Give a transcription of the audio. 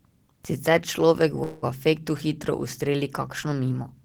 Sicer človek v afektu hitro ustreli kakšno mimo.